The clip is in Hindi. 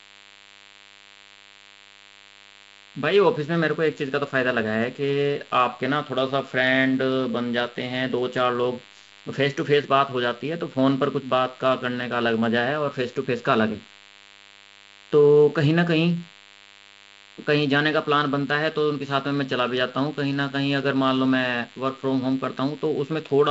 भाई ऑफिस में मेरे को एक चीज़ का तो फायदा लगा है कि आपके ना थोड़ा सा फ्रेंड बन जाते हैं दो चार लोग फेस टू फेस बात हो जाती है तो फोन पर कुछ बात का करने का अलग मजा है और फेस टू फेस का अलग है तो कहीं ना कहीं कहीं जाने का प्लान बनता है तो उनके साथ में मैं चला भी जाता हूँ कहीं ना कहीं अगर मान लो मैं वर्क फ्रॉम होम करता हूँ तो उसमें थोड़ा